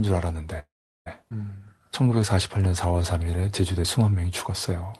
줄 알았는데 음. 1948년 4월 3일에 제주도에 수만 명이 죽었어요.